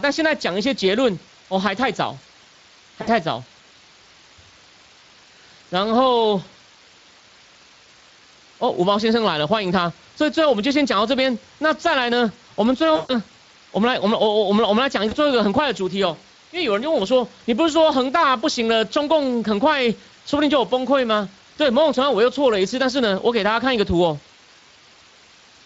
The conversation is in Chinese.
但现在讲一些结论哦，还太早，还太早。然后。五毛先生来了，欢迎他。所以最后我们就先讲到这边。那再来呢？我们最后呢？我们来，我们我我我们我们来讲一个最后一个很快的主题哦。因为有人就问我说：“你不是说恒大不行了，中共很快说不定就有崩溃吗？”对，某种程度我又错了一次。但是呢，我给大家看一个图哦。